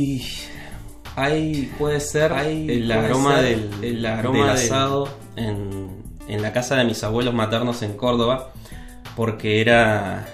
ahí puede ser el aroma del, asado en, la casa de mis abuelos maternos en Córdoba, porque era,